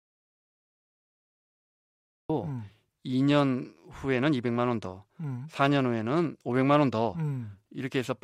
말고 2년 음. 후에는 200만 원 더, 음. 4년 후에는 500만 원 더, 음. 이렇게 해서